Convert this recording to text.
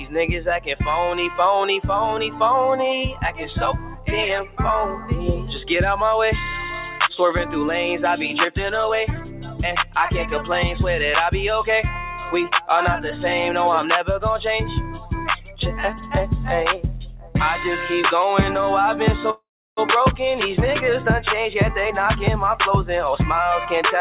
These niggas acting phony, phony, phony, phony. Acting so damn phony. Just get out my way. Swerving through lanes, I be drifting away. And I can't complain, swear that I will be okay. We are not the same, no, I'm never gonna change. I just keep going, no, I've been so broken. These niggas done changed, yet they knocking my flows in. Oh, smile can not tell